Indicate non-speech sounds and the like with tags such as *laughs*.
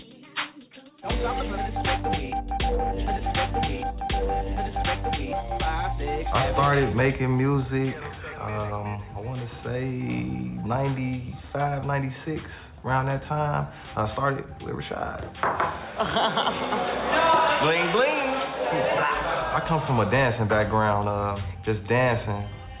started making music, um, I want to say 95, 96, around that time. I started with Rashad. *laughs* bling, bling. I come from a dancing background, uh, just dancing